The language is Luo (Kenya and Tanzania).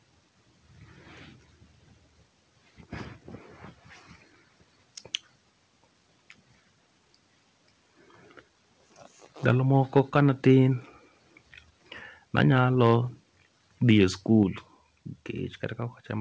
Ndalo moko kanatin, nanyalo dhi e skul gi kech kata ka okachamo